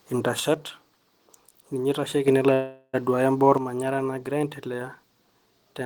Intashat, ninye oitasheki nelo aduaya imbaa olmanyara naagira aendelea tena